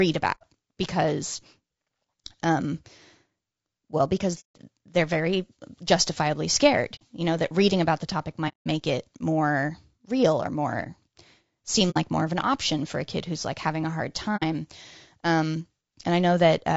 read about because, um, well, because they're very justifiably scared. You know that reading about the topic might make it more real or more seem like more of an option for a kid who's like having a hard time. Um, and I know that uh,